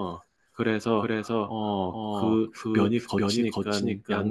그래서, 어, 그 면이 거치니까